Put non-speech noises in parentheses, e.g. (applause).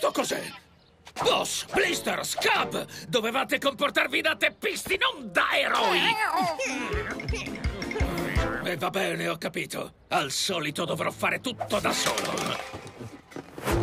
cos'è? Boss, Blister, Scab! Dovevate comportarvi da teppisti, non da eroi! (laughs) E eh, va bene, ho capito. Al solito dovrò fare tutto da solo.